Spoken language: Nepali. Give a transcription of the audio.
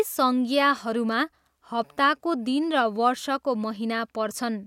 संज्ञाहरूमा हप्ताको दिन र वर्षको महिना पर्छन्।